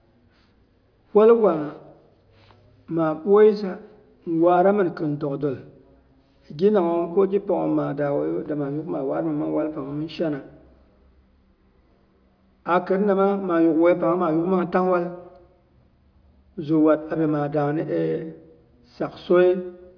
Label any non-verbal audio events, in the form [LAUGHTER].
walgwa maa bwoisa mi waramin kɨn dogdel, gi nanghom ko ghi panghom maa da wueiya mayuk maa warmin mang walpang min shana. Akinama ma yuk wueipangnwu, maa yk mang tangwal [HESITATION] zuwat abi maada ni [HESITATION] sak soi